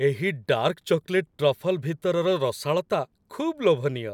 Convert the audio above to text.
ଏହି dark chocolate truffle ଭିତରର ରସାଳତା ଖୁବ୍ ଲୋଭନୀୟ।